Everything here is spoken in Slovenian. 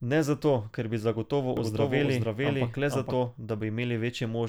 Ne zato, ker bi zagotovo ozdraveli, ampak le zato, da bi imeli večje